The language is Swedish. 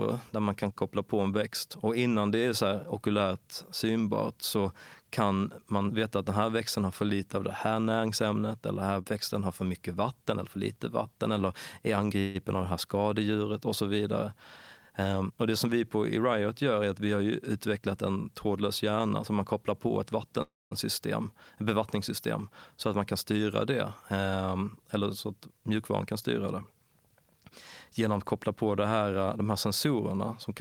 där man kan koppla på en växt. Och innan det är så här okulärt synbart så kan man veta att den här växten har för lite av det här näringsämnet eller den här växten har för mycket vatten eller för lite vatten eller är angripen av det här skadedjuret och så vidare. Ehm, och det som vi på i Riot gör är att vi har utvecklat en trådlös hjärna som man kopplar på ett vattensystem, bevattningssystem så att man kan styra det. Ehm, eller så att mjukvaran kan styra det genom att koppla på det här, eh, de här sensorerna som